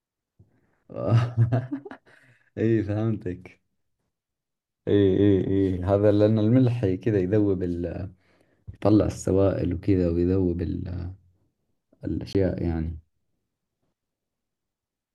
إي فهمتك إي إي إي هذا لأن الملح كذا يذوب يطلع السوائل وكذا ويذوب ال- الأشياء يعني